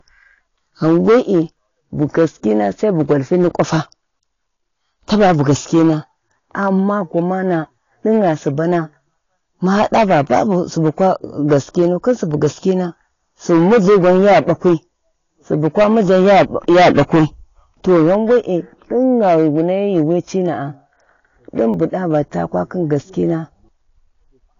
ghan wee, bu gaskina saibu gwalti ni kwafa taba bu gaskina, amma gwa manda dingha subana ma dava dingha subana ma dava bu gaskinu subu mulhi gwan ya ɓakwi subukwa mulhai ya ɓakwi to ghan wee, tigha wa nahi yuuwi cina’a diu bu dava takwakhi gaskina